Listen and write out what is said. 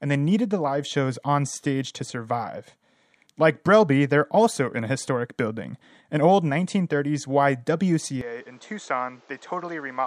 and they needed the live shows on stage to survive. Like Brelby, they're also in a historic building, an old 1930s YWCA in Tucson they totally